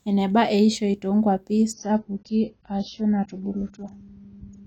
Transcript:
eneba eishoi toonkuapi sapuki aashu naatubulutua